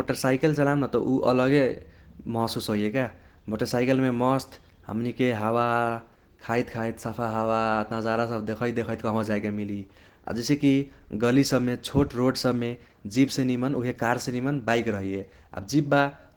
मोटरसाइकल चलाम नत उ अलगे महसूस होइये का। मोटरसाइकलमे मस्त हमनीके हावा खाइत खाइत साफा हावा नाजारा सब देखैत देखैत कहबो जाइके मिली। आ जैसे कि गली सब मे छोट रोड सबमे जीपसे निमन उहे कारसे निमन बाइक रहैये। आ जीप बा